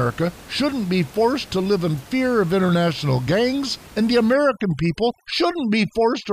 America shouldn't be forced to live in fear of international gangs, and the American people shouldn't be forced to